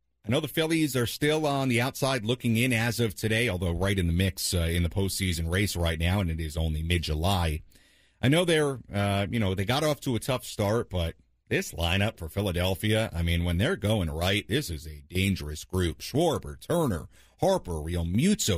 I know the Phillies are still on the outside looking in as of today, although right in the mix uh, in the postseason race right now, and it is only mid July. I know they're, uh, you know, they got off to a tough start, but this lineup for Philadelphia, I mean, when they're going right, this is a dangerous group. Schwarber, Turner, Harper, Realmuto,